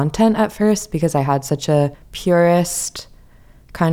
content at first because I had such a purist kind